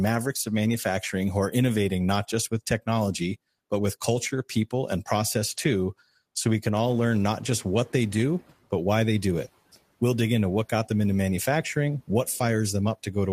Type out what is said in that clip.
mavericks of manufacturing who are innovating not just with technology, but with culture, people, and process too, so we can all learn not just what they do, but why they do it. We'll dig into what got them into manufacturing, what fires them up to go to